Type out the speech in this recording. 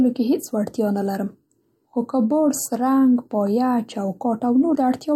کې هېڅ وړتیا نه لرم، خو که برس، رنګ، پایه، چوکاټ او نور د اړتیا